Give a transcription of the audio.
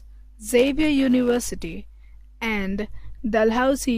Xavier University and Dalhousie